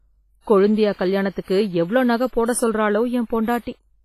கொழுந்தியா கல்யாணத்துக்கு எவ்ளோ நக போட சொல்றாளோ என் பொண்டாட்டி?